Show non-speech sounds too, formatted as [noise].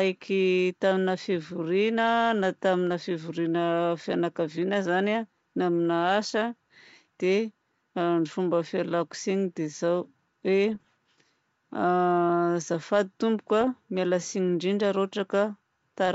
taraiky tamina fivoriana, na tamina fivoriana fianakaviana zany na amina asa, dia ny fomba fialako tsiny dia izao, hoe: [hesitation] azafady tompoko a, miala tsiny indrindra raha ohatra ka tara